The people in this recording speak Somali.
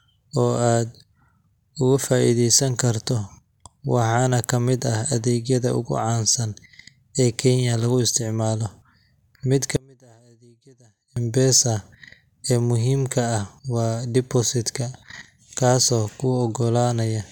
oo aad ugu faa’iidaysan karto, waxaana ka mid ah adeegyada ugu caansan ee Kenya lagu isticmaalo. Mid ka mid ah adeegyada M-PESA ee muhiimka ah waa Deposit ka, kaas oo kuu oggolaanaya